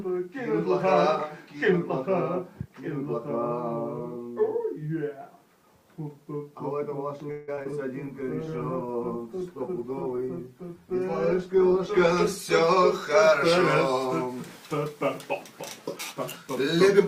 Kim Bakan, Kim Bakan. Oh, yeah. А в этом лошкается один корешок стопудовый. И слышка, ложка, все хорошо. Лепим